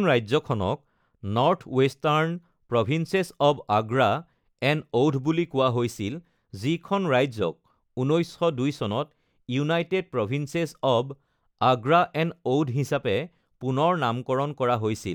ৰাজ্যখনক North Western Provinces of Agra and Oudh বুলি কোৱা হৈছিল, যিখন ৰাজ্যক ১৯০২ চনত United Provinces of Agra and Oudh হিচাপে পুনৰ নামকৰণ কৰা হৈছিল।